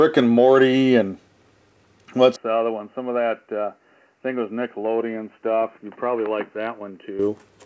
Rick and Morty and what's the other one? Some of that uh, I think it was Nickelodeon stuff. You probably like that one too.